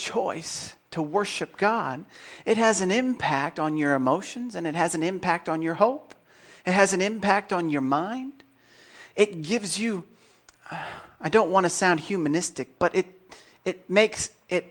choice to worship God, it has an impact on your emotions and it has an impact on your hope. It has an impact on your mind. It gives you, I don't want to sound humanistic, but it, it makes it